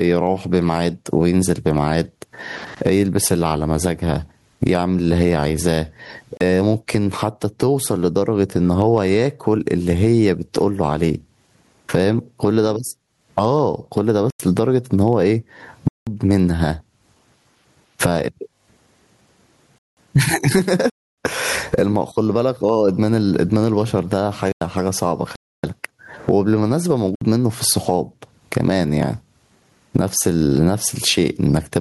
يروح بميعاد وينزل بميعاد يلبس اللي على مزاجها يعمل اللي هي عايزاه آه، ممكن حتى توصل لدرجة إن هو ياكل اللي هي بتقوله عليه فاهم كل ده بس اه كل ده بس لدرجة إن هو إيه مدمنها ف الم... خلي بالك اه ادمان ال... ادمان البشر ده حاجه حاجه صعبه خلي بالك وبالمناسبه موجود منه في الصحاب كمان يعني نفس ال... نفس الشيء انك تبقى